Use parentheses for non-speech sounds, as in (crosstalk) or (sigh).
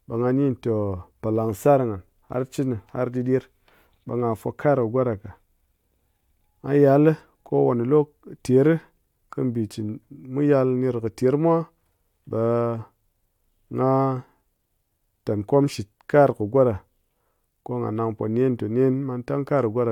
ɓe ngha ni to-o-po langsar nghan har chɨni har ɗiɗer ɓe ngha fwa kar kɨ ngoɗa ka, ngha yal li kowane lok- ter ri ko bi chin-mu yal ner kɨ ter ri, mu yal kɨ ter mwa ɓe (hesitation) ngha-a-tenkom shi kar kɨ kar ki ngoɗa ko ngha nang po nen ti nen mantang kar kɨ ngoɗa